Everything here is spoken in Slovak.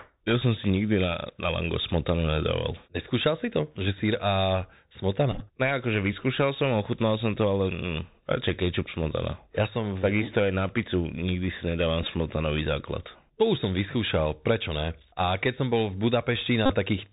Ja som si nikdy na, na lango smotanu nedával. Neskúšal si to? Že sír a smotana? No akože vyskúšal som, ochutnal som to, ale mm, radšej kečup smotana. Ja som... V... Takisto aj na pizzu nikdy si nedávam smotanový základ. To už som vyskúšal, prečo ne? A keď som bol v Budapešti na takých